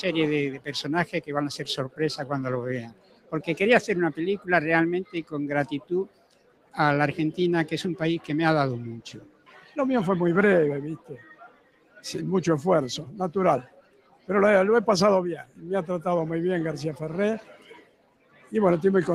serie de, personajes que van a ser sorpresa cuando lo vean, porque quería hacer una película realmente con gratitud a la Argentina, que es un país que me ha dado mucho. Lo mío fue muy breve, viste, sin mucho esfuerzo, natural, pero lo, he pasado bien, me ha tratado muy bien García Ferrer y bueno, estoy muy